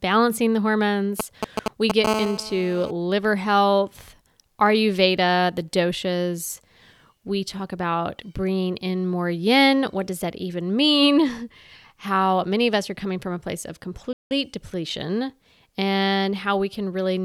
balancing the hormones. We get into liver health, Ayurveda, the doshas. We talk about bringing in more yin. What does that even mean? how many of us are coming from a place of complete depletion and how we can really